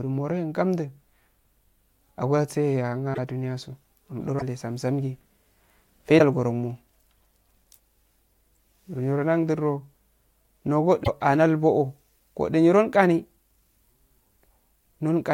urumorehe ngamddu agol senhe angoro duniyaso umdoro ankalhey tsam tsam gi faiddal gorouimmo niro rdawdirdo niroodu da ndal-boow oww godu niro qaani niron